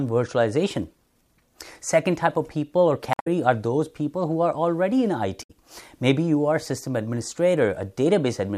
virtualization. Second type of people or category are those people who are already in IT. Maybe you are system administrator, a database